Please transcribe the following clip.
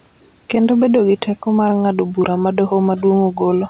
kendo bedo gi teko mar ng�ado bura ma Doho Maduong� ogolo.